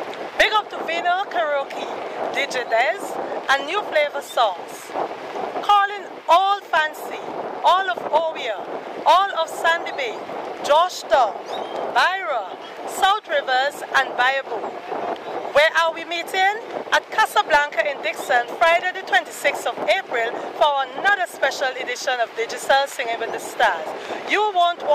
Big up to Vino Karaoke, DJ Dez, and new flavor sauce. Calling all fancy, all of Owia, all of Sandy Bay, Georgetown, Byera, South Rivers and Bible. Where are we meeting? At Casablanca in Dixon, Friday the 26th of April for another special edition of Digicel Singing with the Stars. You won't